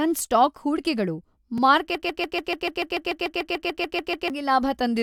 ನನ್ ಸ್ಟಾಕ್ ಹೂಡ್ಕೆಗಳು ಮಾರ್ಕೆಟ್ ಲಾಭ ತಂದಿವೆ.